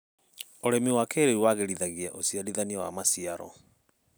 ũrĩmi wa kĩrĩu wagĩrithagia ũciarithania wa maciaro.